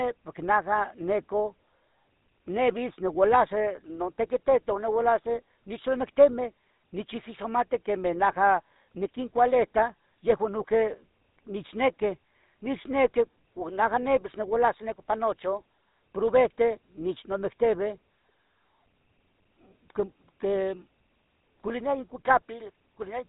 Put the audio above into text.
porque najah neco, nevitz neualahsi notequitito,. neualahsi, nichnamectimeh, nichihixomateh quemeh najah. niquincualeta yehoun nohqui nichnequeh, nichnequeh por. najah ne pos niualahsi ne co pa nochon pruvente,. nichnamecteveh, m, quiculiniah icutlapil, culiniah